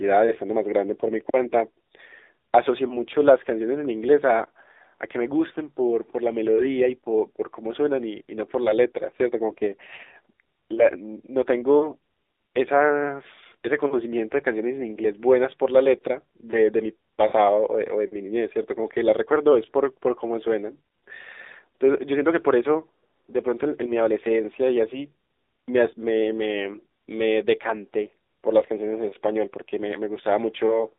estando más grande por mi cuenta. Asocié mucho las canciones en inglés a, a que me gusten por, por la melodía y por, por cómo suenan y, y no por la letra, ¿cierto? Como que la- no tengo esas, ese conocimiento de canciones en inglés buenas por la letra de, de mi pasado o de, o de mi niñez, ¿cierto? Como que las recuerdo es por, por cómo suenan. Entonces, yo siento que por eso, de pronto en, en mi adolescencia y así, me, as- me, me, me decanté por las canciones en español, porque me, me gustaba mucho